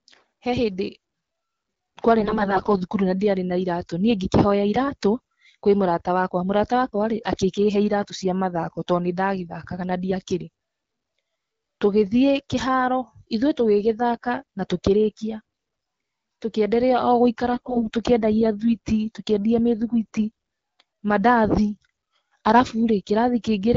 He hĩndĩ kwarĩ na mathako thukuru na ndiarĩ na iratũ, niĩ ngĩkĩhoya iratũ kwĩ mũrata wakwa, mũrata wakwa agĩkĩhe iratũ cia mathako tondũ nĩ ndagĩthakaga na ndiakĩrĩ. Tũgĩthiĩ kĩharo ithuĩ tũgĩgĩthaka na tũkĩrĩkia tũkĩenderea gũikara oro kũu tũkĩendagia thwiti, tũkĩendia mĩthugwiti, mandathi, arabu rĩ kĩrathi kĩngĩ